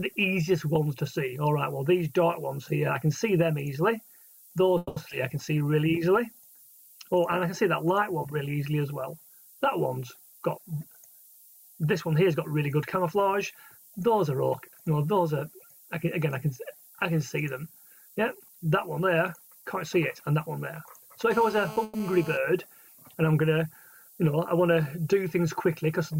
the easiest ones to see? All right, well, these dark ones here, I can see them easily. Those three I can see really easily. Oh, and I can see that light one really easily as well. That one's got, this one here's got really good camouflage. Those are, you Well, those are, I can, again, I can, I can see them. Yep. Yeah? that one there, can't see it, and that one there. So if I was a hungry bird and I'm going to, you know, I want to do things quickly because